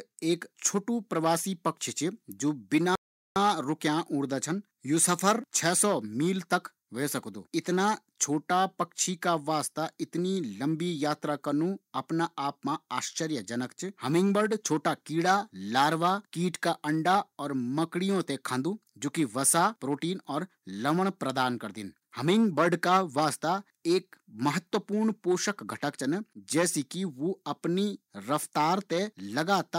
एक छोटू प्रवासी पक्षी च जु एक बार मा बहुत लम्बी उड़ान भरदु या एक बार की उड़ान छ सौ मील तक ह्वे सकदी, इतनी लम्बी उड़ान का वास्ता हमिंग बर्ड कीटो केंचूओ और वसा से भरपूर मकड़ियों कु सेवन करदो ताकि या उड़ान सफल ह्वे